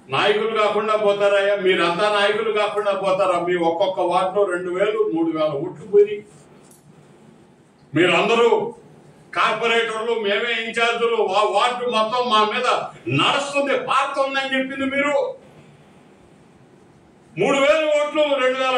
నాయకులు కాకుండా పోతారయ్యా మీరంతా నాయకులు కాకుండా పోతారా మీ ఒక్కొక్క వార్డులో రెండు వేలు మూడు వేల ఓట్లు పోయి మీరందరూ కార్పొరేటర్లు మేమే ఇన్ఛార్జులు ఆ వార్డు మొత్తం మా మీద నడుస్తుంది పారుతుందని చెప్పింది మీరు మూడు వేల ఓట్లు రెండు వేల